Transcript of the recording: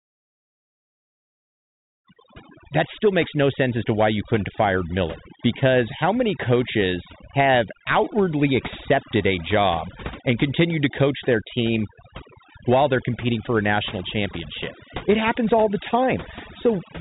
around it, I keep hearing that that still makes no sense as to why you couldn't have fired Miller. Because how many coaches have outwardly accepted a job and continued to coach their team while they're competing for a national championship? It happens all the time. So